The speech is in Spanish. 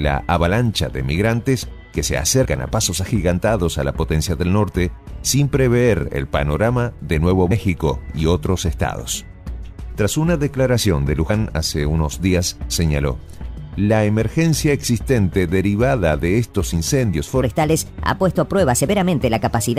la avalancha de migrantes que se acercan a pasos agigantados a la potencia del norte sin prever el panorama de Nuevo México y otros estados. Tras una declaración de Luján hace unos días, señaló, la emergencia existente derivada de estos incendios forestales ha puesto a prueba severamente la capacidad